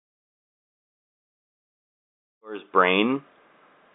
end of the movie, they transplant Igor's brain